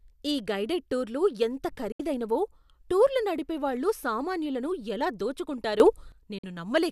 ఈ గైడెడ్ టూర్లు ఎంత ఖరీదైనవో, టూర్లు నడిపేవాళ్ళు సామాన్యులను ఎలా దోచుకుంటారో నేను